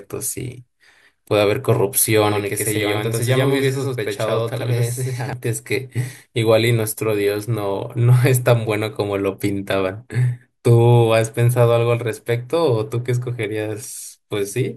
y, puede haber corrupción y qué sé yo. Entonces ya me hubiese sospechado tal vez antes que igual y nuestro Dios no, no es tan bueno como lo pintaban. ¿Tú has pensado algo al respecto o tú qué escogerías? Pues sí,